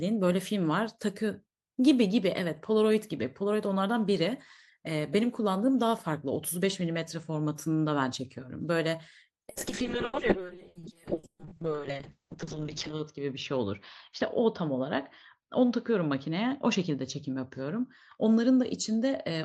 bildiğin böyle film var, takı gibi gibi evet Polaroid gibi. Polaroid onlardan biri. E, benim kullandığım daha farklı. 35 milimetre formatında ben çekiyorum. Böyle eski filmler olur ya böyle ince uzun böyle upuzun bir kağıt gibi bir şey olur. İşte o tam olarak. Onu takıyorum makineye. O şekilde çekim yapıyorum. Onların da içinde e,